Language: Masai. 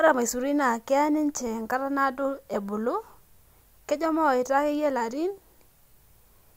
Ore irmaisurin naa keya ninche enkata naado ebulu, kejo mawaita akeyie larin,